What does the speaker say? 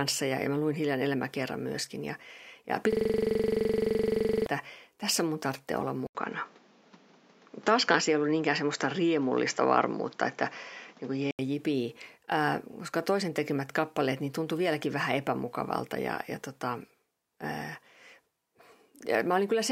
kanssa ja, mä luin Hiljan elämä kerran myöskin. Ja, ja että tässä mun tarvitsee olla mukana. Taaskaan se ei ollut niinkään semmoista riemullista varmuutta, että niin kuin jee, jipii. Ää, koska toisen tekemät kappaleet niin tuntui vieläkin vähän epämukavalta ja, ja tota, ää, ja mä olin kyllä